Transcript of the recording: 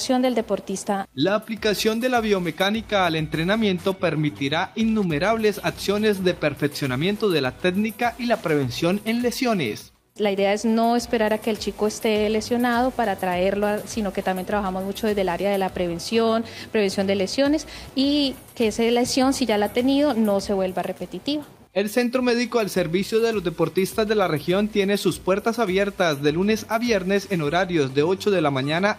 del deportista. La aplicación de la biomecánica al entrenamiento permitirá innumerables acciones de perfeccionamiento de la técnica y la prevención en lesiones. La idea es no esperar a que el chico esté lesionado para traerlo, sino que también trabajamos mucho desde el área de la prevención, prevención de lesiones y que esa lesión, si ya la ha tenido, no se vuelva repetitiva. El Centro Médico al Servicio de los Deportistas de la región tiene sus puertas abiertas de lunes a viernes en horarios de 8 de la mañana